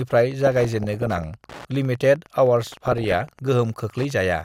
जागाय जेन्नो गोनां लिमिथेद-अवर्स फारिया गोहोम खोख्लै जाया।